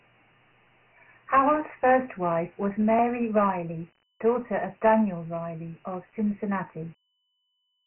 Hoel's first wife was Mary Riley, daughter of Daniel Riley, of Cincinnati.